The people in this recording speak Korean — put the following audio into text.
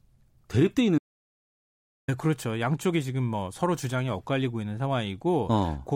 대립돼 있는 네, 그렇죠. 양쪽이 지금 뭐 서로 주장이 엇갈리고 있는 상황이고 어.